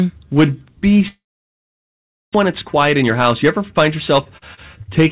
would be when it's quiet in your house, you ever find yourself taking